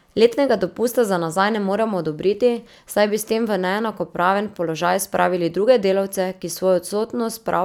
Letnega dopusta za nazaj ne moremo odobriti, saj bi s tem v neenakopraven položaj spravili druge delavce, ki svojo odsotnost